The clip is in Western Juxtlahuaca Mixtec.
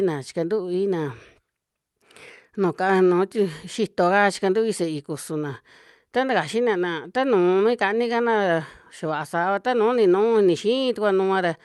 chikantuuina nu ka, nuu ti xito'ka chikantui se'ei kusuna, ta takaxi inina ta nuú mi kanikana ra xia vaa sava, ta nu ninuu ni xii tukua nua ra,